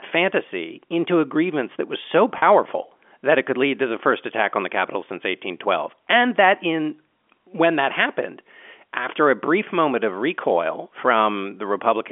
fantasy into a grievance that was so powerful that it could lead to the first attack on the Capitol since 1812. And that in when that happened, after a brief moment of recoil from the Republican